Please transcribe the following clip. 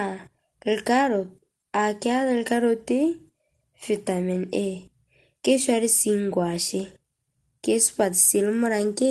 lkaroot aa keyau lkarotii Vitamin A. Keishorii sii nkuashe kesupaat sii lmurang'ee